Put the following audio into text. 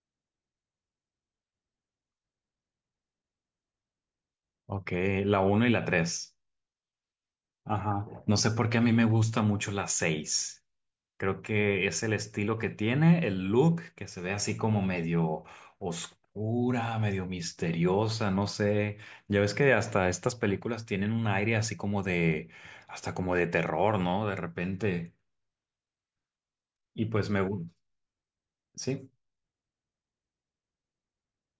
Ok, la uno y la 3. Ajá. No sé por qué a mí me gusta mucho la 6. Creo que es el estilo que tiene, el look, que se ve así como medio oscura, medio misteriosa, no sé. Ya ves que hasta estas películas tienen un aire así como de, hasta como de terror, ¿no? De repente. Y pues me gusta. Sí.